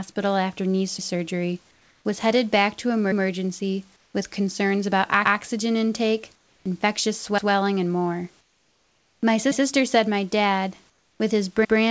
hospital after knee surgery, was headed back to emergency with concerns about oxygen intake, infectious swelling, and more. My sister said my dad, with his brand